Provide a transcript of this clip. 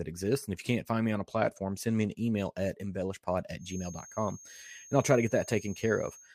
that exists. And if you can't find me on a platform, send me an email at embellishpod at gmail.com and I'll try to get that taken care of.